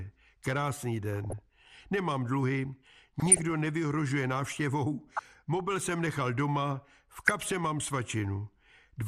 Krásný den. Nemám dluhy, nikdo nevyhrožuje návštěvou, mobil jsem nechal doma, v kapse mám svačinu.